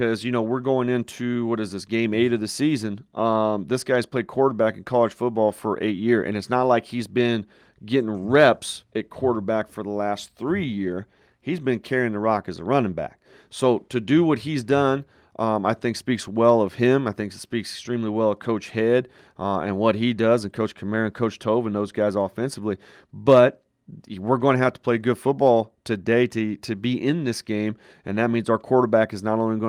because, you know, we're going into what is this, game eight of the season. Um, this guy's played quarterback in college football for eight years, and it's not like he's been getting reps at quarterback for the last three years. He's been carrying the rock as a running back. So to do what he's done – um, I think speaks well of him. I think it speaks extremely well of Coach Head uh, and what he does, and Coach Kamara and Coach Tove and those guys offensively. But we're going to have to play good football today to, to be in this game. And that means our quarterback is not only going